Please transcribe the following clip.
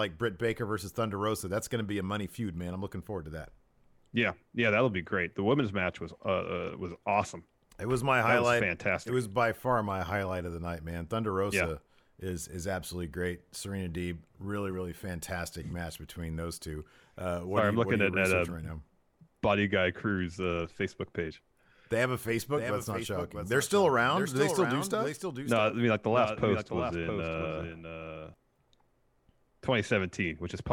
like Britt Baker versus Thunder Rosa. That's going to be a money feud, man. I'm looking forward to that. Yeah, yeah, that'll be great. The women's match was uh, uh, was awesome. It was my that highlight. Was fantastic. It was by far my highlight of the night, man. Thunder Rosa yeah. is is absolutely great. Serena Deeb, really, really fantastic match between those two. Uh, Sorry, you, I'm looking at, at uh, a right now? Body Guy Crew's uh, Facebook page. They have a Facebook. That's not shocking. They're still around. Do they still do stuff? No, I mean like the last post was in uh, 2017, which is